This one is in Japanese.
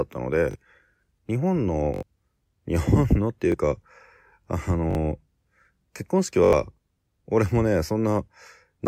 ったので、日本の、日本のっていうか、あの、結婚式は、俺もね、そんな、